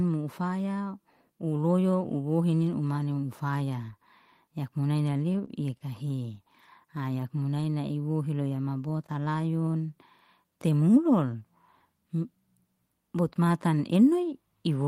u ufaya, u loyu, u wohi nin u mani ufaya, yak munaini naliu ya kahe, hayak munaina na i wohi loya mabota layun, te mummun, um botmatan enoi i